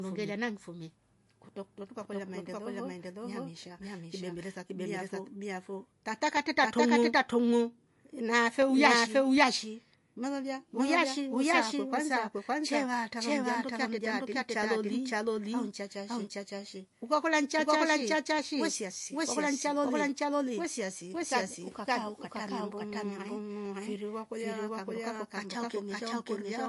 ngeelya na ng'fume kutro kutro tuka kolya maendeleo ooho nemesha ibembelesa mmi afo tata katreta trong'o naafe uya shi umelolya. uyashi usaakwe kwansa cheeva atra lau mlya nndo ki atretraa haatri ncha loli au ncha chashi ukakolya ncha chashi we sia si ukakolya ncha loli uk- uka kaa ukatramia mmbong'ooha mfiri wakolyaaa kanndo kafo kachao keng'esha wamkoriliya